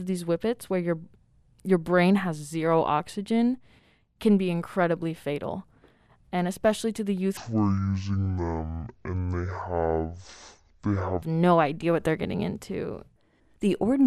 of these whippets where your your brain has zero oxygen can be incredibly fatal. And especially to the youth who are using them and they have they have no idea what they're getting into. The